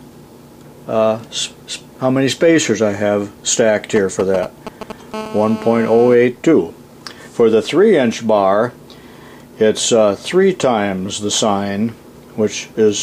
uh, how many spacers I have stacked here for that. 1.082. For the 3 inch bar, it's uh, 3 times the sine, which is